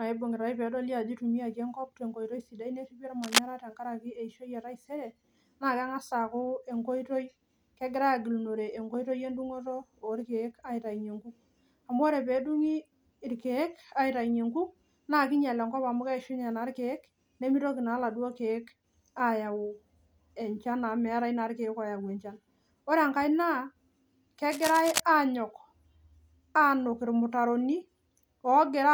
naibung'utae peedoli ajo eitumiaki enkop enkoitoi sidai neripi olmanyara tengaraki eishoi etaisere, naa kengas aaku enkoitoi, kegirai aagilunore enkoitoi endungoto orkeek aitainye inkuk, amu ore peedung'i irkeek aitainye inkuk naa keinyal enkop amu keishunye naa irkeek nemeitoki naa eladuo irkeek aayau enchan amu meatai naa Irkeek ooyau enchan. Ore enkae naa kegira aanyok aanuk irmutaroni oogira